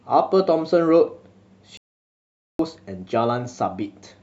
Upper Thomson Road Siok Close and Jalan Sabit